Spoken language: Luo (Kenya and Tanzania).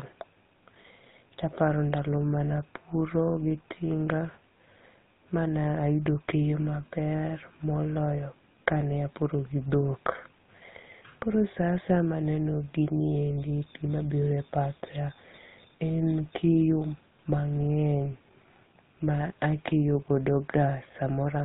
Taparo ndalo manapuro gi tinga, mana ayudo keyo maber moloyo kane apuro gi dhok. Koro saa asaa maneno gini endi gima biro e pacha en keyo mang'eny ma akeyo godo ga samora